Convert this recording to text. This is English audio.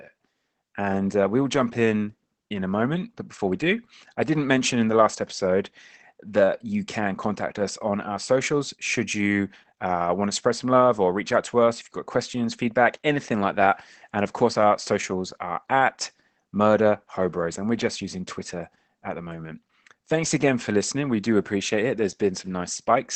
it. And uh, we will jump in in a moment, but before we do, I didn't mention in the last episode that you can contact us on our socials should you uh, want to spread some love or reach out to us if you've got questions, feedback, anything like that. And of course, our socials are at murder hobros. And we're just using Twitter at the moment. Thanks again for listening. We do appreciate it. There's been some nice spikes,